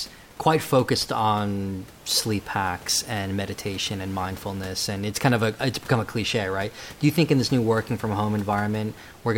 quite focused on sleep hacks and meditation and mindfulness and it's kind of a it's become a cliche, right? Do you think in this new working from home environment, we're